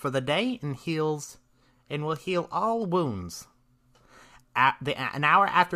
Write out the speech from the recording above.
for the day and heals and will heal all wounds. At the, an hour after